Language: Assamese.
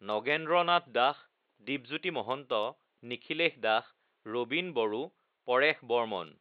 নগেন্দ্ৰ নাথ দাস, দ্বীপজ্যোতি মহন্ত, নিখিলেশ দাস, ৰবীন বড়ো, পৰেশ বৰ্মন